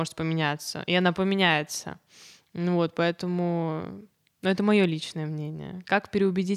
может поменяться, и она поменяется. Ну вот, поэтому но ну, это мое личное мнение. Как переубедить